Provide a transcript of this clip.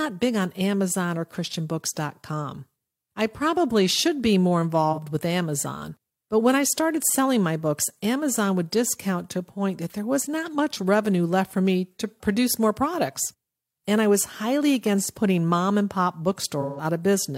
not big on Amazon or ChristianBooks.com. I probably should be more involved with Amazon, but when I started selling my books, Amazon would discount to a point that there was not much revenue left for me to produce more products. And I was highly against putting mom and pop bookstores out of business,